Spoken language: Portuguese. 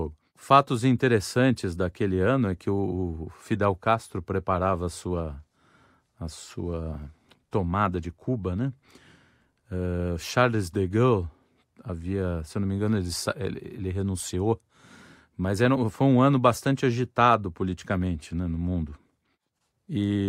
jogo. Fatos interessantes daquele ano é que o Fidel Castro preparava a sua, a sua tomada de Cuba, né? Uh, Charles de Gaulle havia, se eu não me engano, ele, ele renunciou, mas era, foi um ano bastante agitado politicamente né, no mundo.